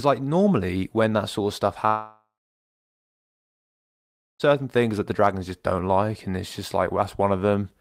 like normally when that sort of stuff certain things that the dragons just don't like, and it's just like well, that's one of them.